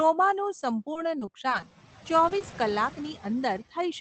સ્ટ્રોમાનું સંપૂર્ણ નુકશાન ચોવીસ કલાકની અંદર થઈ